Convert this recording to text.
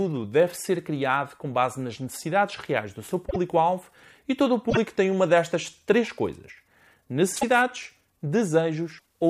deve ser criado com base nas necessidades reais do seu público-alvo e todo o público tem uma destas três coisas: necessidades, desejos ou